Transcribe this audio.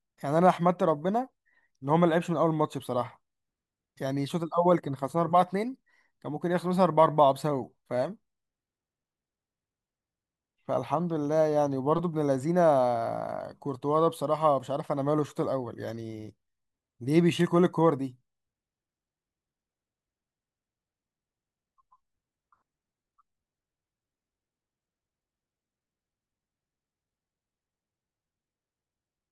يعني انا احمدت ربنا ان هو ما لعبش من اول ماتش بصراحه يعني الشوط الاول كان خسران 4 2 كان ممكن يخلص 4 4 بسببه فاهم فالحمد لله يعني وبرضه ابن الذين كورتوا ده بصراحه مش عارف انا ماله الشوط الاول يعني ليه بيشيل كل الكور دي